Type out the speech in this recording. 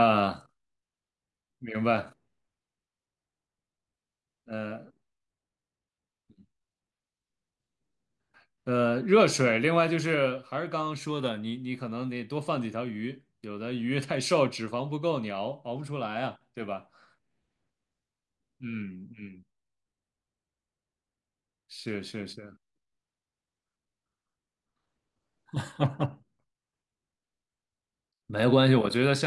那明白。呃呃，热水，另外就是还是刚刚说的，你你可能得多放几条鱼，有的鱼太瘦，脂肪不够，你熬熬不出来啊，对吧？嗯嗯，是是是。没关系，我觉得像